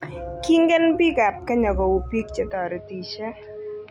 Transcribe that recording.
Kingen biik ab kenya kou biik che toretishe.